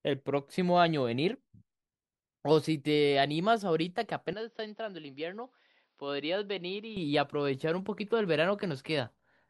el próximo año venir, o si te animas ahorita que apenas está entrando el invierno, podrías venir y, y aprovechar un poquito del verano que nos queda.